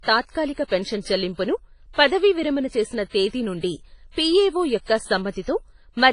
తాత్కాలిక పెన్షన్ చెల్లింపును, పదవీ విరమణ చేసిన తేదీ నుండి పిఎఓ యొక్క సమ్మతితో